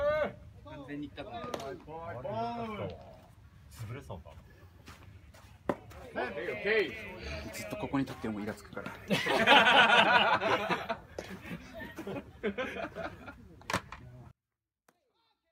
た完全にいった潰れそうだずっとここに立ってもイラつくから。